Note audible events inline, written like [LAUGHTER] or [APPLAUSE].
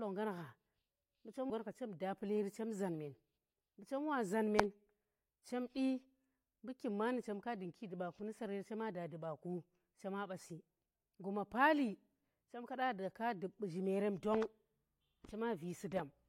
lo ngan gha mbu chemwa longan gha chem da pulari chem zan men mbu chem wa zan men, [NOISE] chemdi mbu kib maanu chemka dung ki duba ku nusar yer chema da du ba ku chema ba si guma paali chemlea da daka dub bu zhimerem dong, chema visi dam